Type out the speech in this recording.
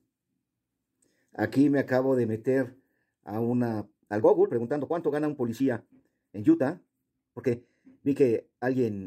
Aquí me acabo de meter a una, al Google preguntando cuánto gana un policía en Utah porque vi que alguien